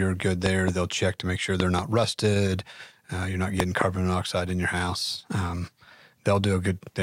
you're good there. They'll check to make sure they're not rusted. Uh, you're not getting carbon monoxide in your house. Um, they'll do a good they